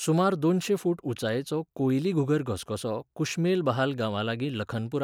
सुमार दोनशें फूट उंचायेचो कोइलीघुगर घसघसो कुश्मेलबहाल गांवालागीं लखनपुरा